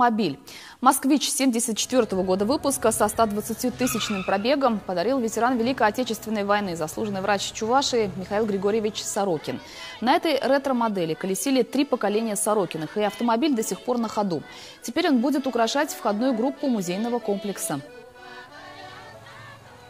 автомобиль. «Москвич» 74 -го года выпуска со 120-тысячным пробегом подарил ветеран Великой Отечественной войны, заслуженный врач Чувашии Михаил Григорьевич Сорокин. На этой ретро-модели колесили три поколения Сорокиных, и автомобиль до сих пор на ходу. Теперь он будет украшать входную группу музейного комплекса.